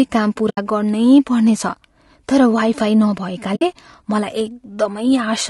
काम पुरा गर्नैपर्ने छ, तर वाइफाई नभएकाले मलाई एकदमै